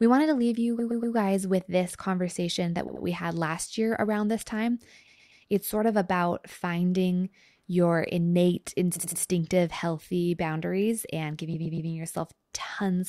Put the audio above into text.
We wanted to leave you guys with this conversation that we had last year around this time. It's sort of about finding your innate, instinctive, healthy boundaries and giving yourself tons